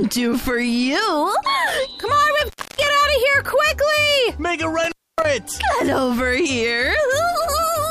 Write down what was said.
do for you. Come on, get out of here quickly! Make a run it! Get over here.